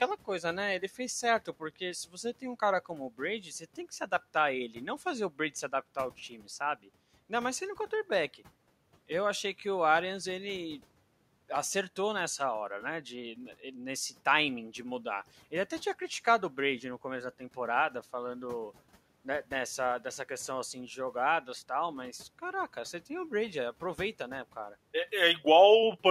aquela coisa, né? Ele fez certo, porque se você tem um cara como o Brady, você tem que se adaptar a ele, não fazer o Brady se adaptar ao time, sabe? Ainda mais sendo um quarterback. Eu achei que o Arians, ele acertou nessa hora, né? De, nesse timing de mudar. Ele até tinha criticado o Brady no começo da temporada, falando né, dessa, dessa questão assim de jogadas tal, mas caraca, você tem o Brady, aproveita, né, cara? É, é igual, por